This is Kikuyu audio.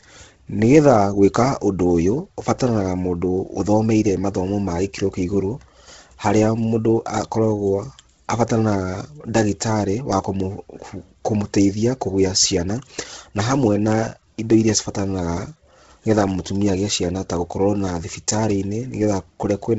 Nĩgetha gwĩka ũndũ ũyũ, ũbataranaga mũndũ ũthomeire mathomo magĩkĩro kĩa igũrũ harĩa mũndũ akoragwo, abataranaga ndagĩtarĩ wa kũmũteithia kũgĩa ciana, na hamwe na indo irĩa cibataranaga, nĩgetha mũtumia agĩe ciana ta gũkorwo na thibitarĩ-inĩ, nĩgetha kũrĩa kwĩna